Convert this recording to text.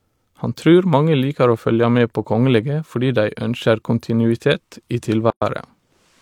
Han trur mange likar å følgja med på kongelege fordi dei ønskjer kontinuitet i tilværet.